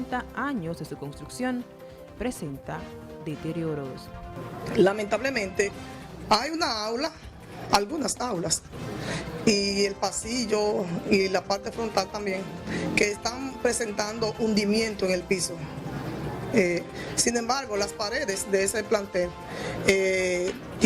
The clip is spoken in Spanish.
años de su construcción, presenta deterioros. Lamentablemente, hay una aula, algunas aulas, y el pasillo y la parte frontal también, que están presentando hundimiento en el piso. Eh, sin embargo, las paredes de ese plantel eh,